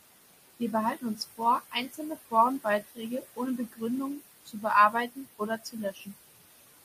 Wir behalten uns vor, einzelne Forenbeiträge ohne Begründung zu bearbeiten oder zu löschen.